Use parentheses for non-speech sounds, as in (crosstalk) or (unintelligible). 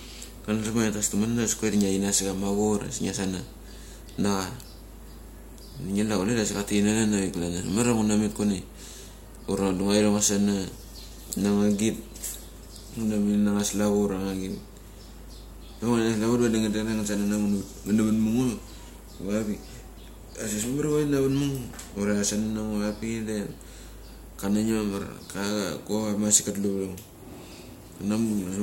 Kandrem ia asik karas tumono asik ngiarikinasa mavo ura asik ngiasana nacha ngidra kule da asik katikinina navik klan. Ambas mamaria ngu namek kuanai (noise) ura vadi ngua ret tngusa na na nga git, angambas ngu na mikina nangas slavo ura nga git. Pema ngurikina na nga slavo vadi nga tsana vadi ngani vanmango. (unintelligible) Asik ambas mamaria tinavanmango, ura tasana na ngo apichei. Da karangim mamar, go chak apik asik kutulu vango. Ambas